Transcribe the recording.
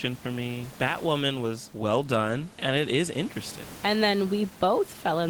for me. Batwoman was well done and it is interesting. And then we both fell in